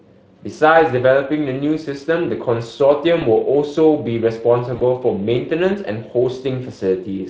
besides developing the new system the consortium will also be responsible for maintenance and hosting facilities